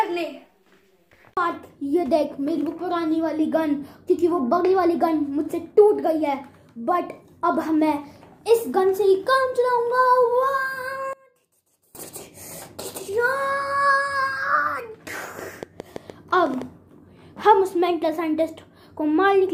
कर ले बात ये देख मेरी वो पुरानी वाली गन क्योंकि वो बड़ी वाली गन मुझसे टूट गई है बट अब हमें इस गन से ही काम चलाऊंगा अब हम उस मेंटल साइंटिस्ट को मारने के